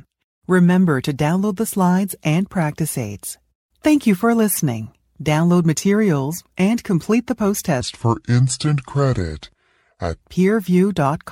Remember to download the slides and practice aids. Thank you for listening. Download materials and complete the post test for instant credit at peerview.com